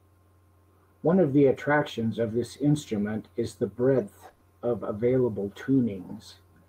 One of the attractions of this instrument is the breadth of available tunings.